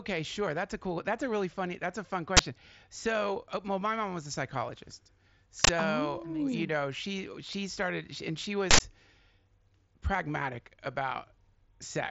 Okay. Sure. That's a cool. That's a really funny. That's a fun question. So, uh, well, my mom was a psychologist. So oh, you know, she she started, and she was pragmatic about sex